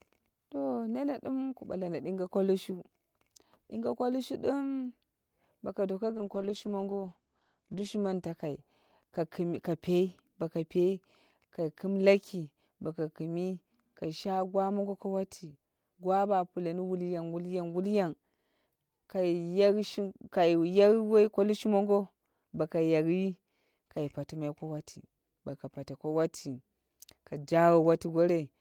To nene dum ku ɓale na ɗinge, ko lushu. Dinge ko lushu dum boko doko gin ko lushu mongo dushumani takai ka piyi, boko peyi, ka kime laki boko kima kai shaye gwa mongo ko wati gwa ba pulem williyang wuliyang wuliyang. Kai ya woi ko lushu mongo boko yakyi kai patimai ko wati. Boko pate ko wati ka jakye wati gori